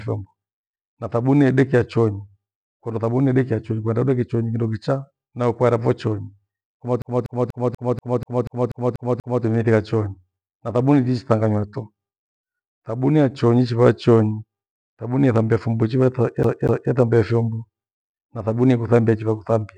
shombo. Na thabuni edekia chooni, kuondoa thabuni idekia chooni kwenda idekia chooni kindo kicha na ukwara ipho choonyi kwa matumithi ya chooni. Na sabuni tichi tanganywa tu, thabuni ya choonyi chiva choonyi, sabuni ye sambia vyombo chiva ata- yethambia vyombo na sabuni ye kuthambia chiva kuthambia.